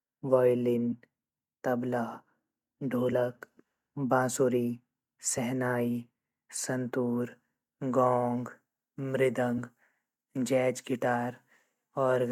वॉयलिन, तबला, ढोलक, बांसुरी, shehnai, santoor, gong, mridang, jazz guitar, organ,